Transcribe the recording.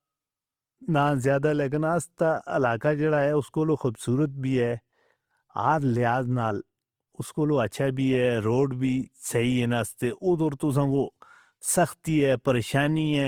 نام زیادہ لیکن اس دا علاقہ جوڑا ہے اس کو لوگ خوبصورت بھی ہے۔ ہر لحاظ نال اس کو اچھا بھی ہے۔ روڈ بھی صحیح ہے۔ ادھر تو سن کو سختی ہے پریشانی ہے۔